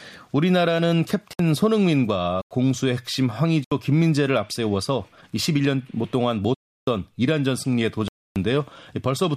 우리나라는 캡틴 손흥민과 공수의 핵심 황의조 김민재를 앞세워서 21년 동안 못했던 이란전 승리에 도전하는데요. 벌써부터